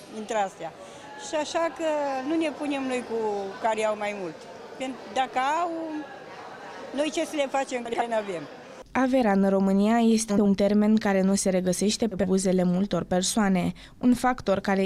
dintre astea. Și așa că nu ne punem noi cu care au mai mult. Dacă au, noi ce să le facem care nu avem? Avera în România este un termen care nu se regăsește pe buzele multor persoane. Un factor care